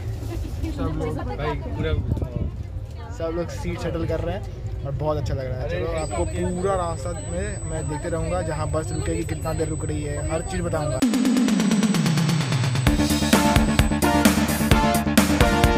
है सब लोग भाई पूरा सब लोग सीट सेटल कर रहे हैं और बहुत अच्छा लग रहा है चलो आपको पूरा रास्ता में मैं देखते रहूँगा जहाँ बस रुकेगी कितना देर रुक रही है हर चीज़ बताऊँगा